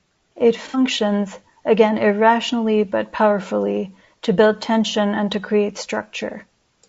It functions, again, irrationally, but powerfully, to build tension and to create structure.